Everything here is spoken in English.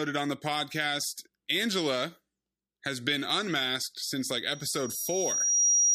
noted on the podcast, Angela has been unmasked since like episode 4